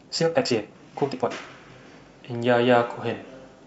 Seah Peck Seah Khoo Teck Puat and Yahya Cohen